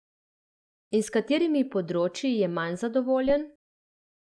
In s katerimi področji je manj zadovoljen?